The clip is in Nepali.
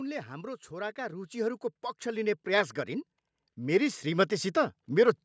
उनले हाम्रो छोराका रुचिहरूको पक्ष लिने प्रयास गरिन् मेरी श्रीमतीसित मेरो